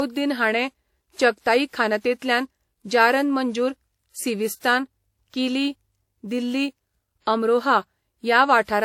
अलाउद्दीन हाणें चगताईखानतेंतल्यान, जारन मंजूर, सिविस्तान, किली, दिल्ली, अमरोहा ह्या वाठारांनी